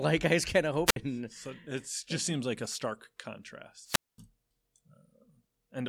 Like I was kind of hoping. So it just seems like a stark contrast from uh, end